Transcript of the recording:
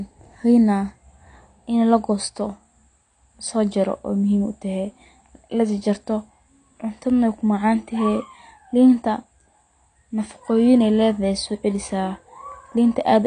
,liin nah ini la goosto, la soo jaro , muhiim u tahee ini la jarjarto ,cuntad na wey ku macaan tahee .Liinta nafaqoyin ay ledehee ay socelisaa ,liinta aad